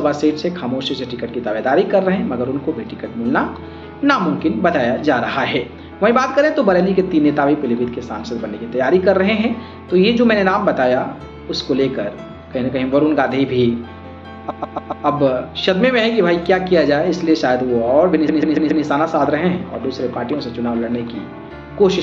seat से खामोशी से टिकट की दावेदारी कर रहे हैं मगर उनको भी टिकट मिलना नामुमकिन बताया जा रहा है वहीं बात करें तो बरेली के तीन नेता भी पीलीभीत के सांसद बनने की तैयारी कर रहे हैं तो ये जो मैंने नाम बताया उसको लेकर कहीं ना कहीं वरुण गांधी भी अब सदमे में है कि भाई क्या किया जाए इसलिए शायद वो और भी निशाना साध रहे हैं और दूसरे पार्टियों से चुनाव लड़ने की कोशिश